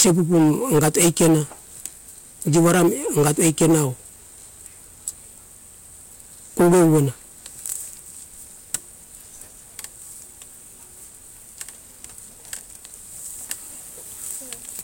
disepupumu angato aikena diwara angato aikena oh koge uwena